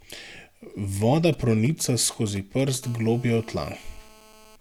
Voda pronica skozi prst globlje v tla.